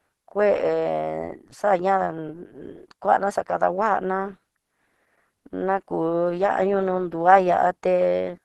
kue xaña kuana xakadanguana, ñaku ya'á no nonruaya até